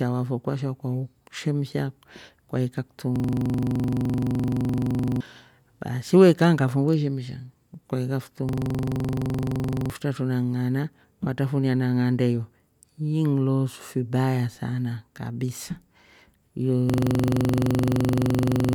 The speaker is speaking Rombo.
wafo kwasha kwaushemsha ukaikya kitunguu baasi we kaanga fo weshemsha ukaikaftunguu trufutra trunag'ana katrafunia na ng'ande yo. inloosu fibaya sana kabisa yooyo-